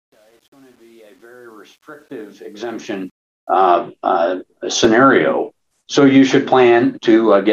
uh, it's going to be a very restrictive exemption um, uh, scenario. So you should plan to uh, get